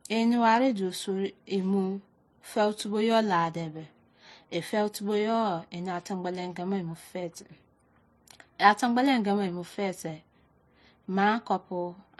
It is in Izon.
eni wari duo sori emu fou tubo yo la te e fou tubo yo a eni atang balange emo fe te atamgbalange emo fete maa kopu